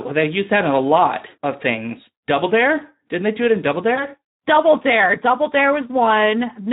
well, they use that in a lot of things. Double Dare? Didn't they do it in Double Dare? Double Dare. Double Dare was one.